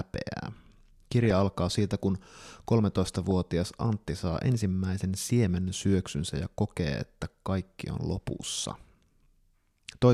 häpeää. Kirja alkaa siitä, kun 13-vuotias Antti saa ensimmäisen siemen syöksynsä ja kokee, että kaikki on lopussa –